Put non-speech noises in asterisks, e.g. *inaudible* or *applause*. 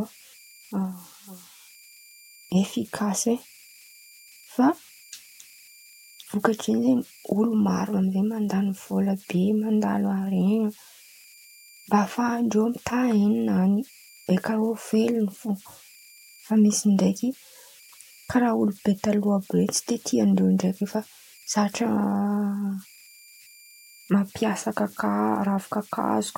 e *hesitation* efikasy e! Fa vokatry zen̈y zen̈y olo maro amizay mandan̈y vôla be, mandan̈y haren̈a mba afahandreo mitaha ain̈any beka reo oela velon̈o fo. Fa misy ndraiky karàha olobe talôha be tsy dia tiandreo ndraiky fa zatra mampiasa kakazo ravikakazo